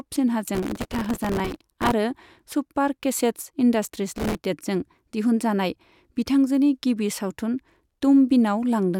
सिन्हाजों दिथाहोजानाय आरो Super Cassettes Industries लिमिटेडजों दिहुनजानाय बिथांजोनि गिबि सावथुन तुम बिनाव लांदोंमोन।